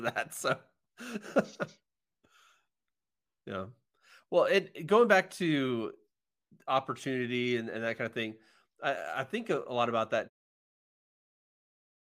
that, so Yeah. Well, and going back to opportunity and, and that kind of thing, I, I think a, a lot about that too, where